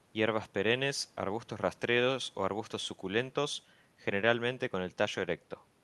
Hierbas perennes, arbustos rastreros o arbustos, suculentos, generalmente con tallo erecto.